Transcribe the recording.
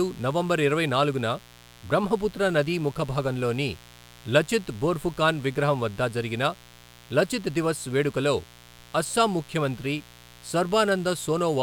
November ఇరవై నాలుగున బ్రహ్మపుత్ర నదీ ముఖ భాగంలోని లచిత్ బోర్ఫుకాన్ విగ్రహం వద్ద జరిగిన లచిత్ దివస్ వేడుకలో అస్సాం ముఖ్యమంత్రి సర్బానంద సోనోవాల్